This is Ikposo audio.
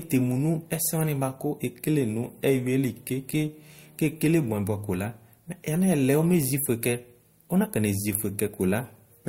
kɛnetemʋ nʋ ɛsɛ nani bʋakʋ ekele nʋ ɛyʋɛli kekeke kekele bʋɛ bʋɛ kola yanɛlɛ ɔmeziƒʋe kɛ ɔnakɔne zifʋe kɛ kola